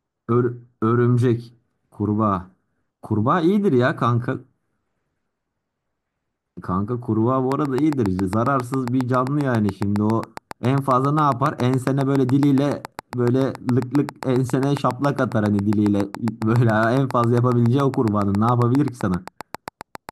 ör- örümcek, kurbağa. Kurbağa iyidir ya kanka. Kanka kurbağa bu arada iyidir. Zararsız bir canlı yani şimdi o en fazla ne yapar? Ensene böyle diliyle böyle lık lık ensene şaplak atar hani diliyle. Böyle en fazla yapabileceği o kurbağanın ne yapabilir ki sana?